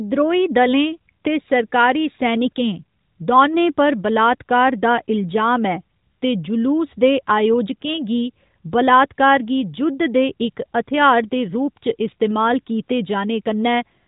बिद्रोही दलें ते सरकारी सैनिकें, दौनें पर बलात्कार दा इलजाम ऐ ते जुलूस दे आयोजकें गी बलात्कार गी जुद्ध दे इक हथ्यार दे रूप च इस्तेमाल कीते जाने कन्नै